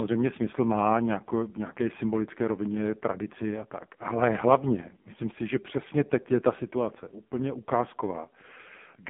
samozřejmě smysl má nějako, v nějaké symbolické rovině tradici a tak. Ale hlavně, myslím si, že přesně teď je ta situace úplně ukázková,